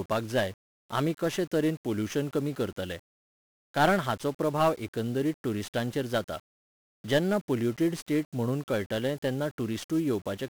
घेवपाक जाय, आमी कशे तरेन pollution कमी करतले. कारण हाचो प्रभाव एकंदरीत टुरीस्टांचेर जाता. जेन्नां polluted state म्हणून कळटलें तेन्ना टुरीस्टूय येवपाचे